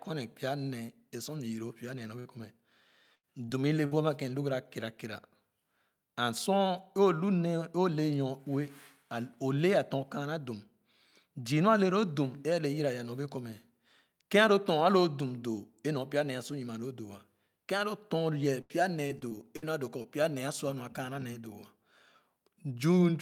Kɔ nee pya nee ẽ sor m yii loo pya nee nor bee kɔ mce dum i le bu a ma kẽn lu gare kerekara and sor ẽ olu nee o le nyor-ue a o lɛɛ tor kaana dum zii nu a le loo dum ẽ ale yiira yah nrr bee ko mɛ kẽn a lo for a lo dum doo ẽ nor pya nee a su yoma lo doo a. Kein a lo for yii pya nee doo e mu. a doo kɔ pya hee a sua nua kaana nee doo a zon